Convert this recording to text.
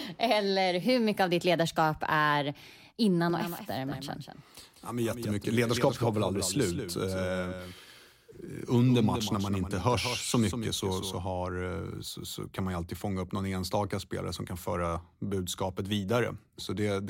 eller hur mycket av ditt ledarskap är innan och efter matchen? Ja, men jättemycket. Ledarskap har väl aldrig slut. Eh, under match när man inte hörs så mycket så, så, har, eh, så, så, kan man ju alltid fånga upp någon enstaka spelare som kan föra budskapet vidare. Så det, det